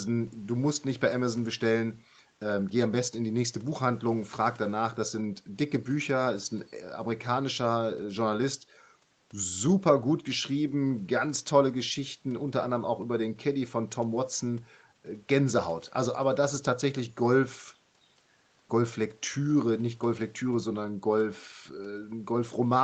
Amazon. Du musst nicht bei Amazon bestellen. Ähm, geh am besten in die nächste Buchhandlung, frag danach. Das sind dicke Bücher, ist ein äh, amerikanischer äh, Journalist. Super gut geschrieben, ganz tolle Geschichten, unter anderem auch über den Caddy von Tom Watson. Äh, Gänsehaut. Also, aber das ist tatsächlich Golf Golflektüre, nicht Golflektüre, sondern Golf, äh, Golfroman